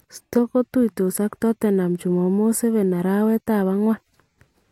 Stoke kotuitos ak Tottenham chumamos 7 arawet ab agwan